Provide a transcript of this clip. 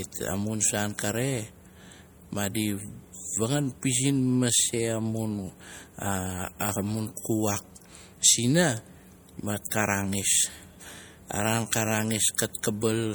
Kawitamun saan kare, maadi vangan pizin mase amun a xuak sina, ma ka raangis. A raan ka raangis, kat kabal